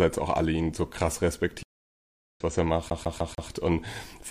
auch alle ihn so krass respektieren was er macht. Und